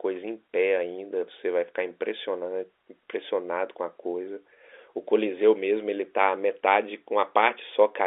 coisa em pé ainda, você vai ficar impressionado, impressionado com a coisa. O Coliseu mesmo, ele tá a metade, com a parte só